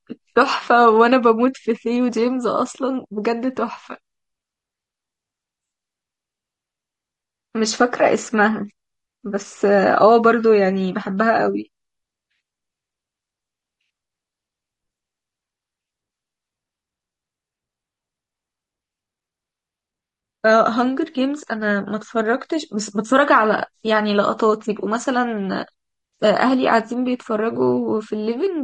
تحفة وانا بموت في ثيو جيمز اصلا بجد تحفة مش فاكرة اسمها بس اه برضو يعني بحبها قوي هانجر جيمز انا ما اتفرجتش بس بتفرج على يعني لقطات يبقوا مثلا اهلي قاعدين بيتفرجوا في الليفينج